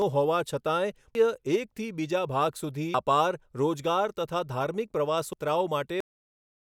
હોવાં છતાંય એકથી બીજા ભાગ સુધી વ્યાપાર રોજગાર તથા ધાર્મિક પ્રવાસો યાત્રાઓ માટે